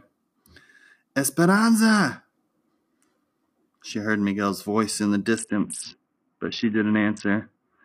Esperanza! She heard Miguel's voice in the distance, but she didn't answer.